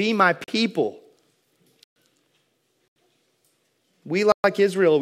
be my people. We, like Israel,